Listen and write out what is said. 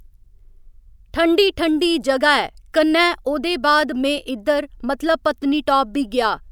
ठंडी ठंडी जगह ऐ कन्नै ओह्दे बाद में इद्धर मतलब पत्नीटाप बी गेआ